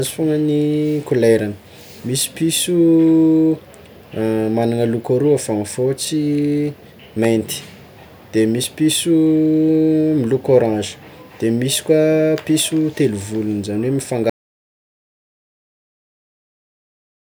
azy fognany kolerany, misy piso magnagna loko roa fôgna fotsy mainty de misy piso miloko orange de misy koa piso telo volo zany hoe mifangaro